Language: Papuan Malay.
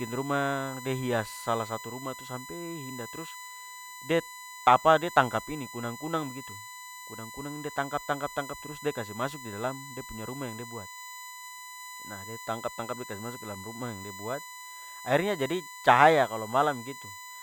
rumah, de hias salah satu rumah itu sampe indah. Trus de apa de tangkap ini kunang-kunang begitu. Kunang-kunang ini de tangkap tangkap tangkap- trus de kasih masuk didalam de punya rumah yang de buat. Nah, de tangkap tangkap- de kasih masuk dalam rumah yang de buat, akhirnya jadi cahaya kalo malam begitu.